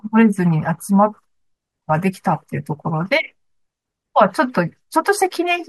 取れずに集まることができたっていうところで、まあ、ちょっと、ちょっとした記念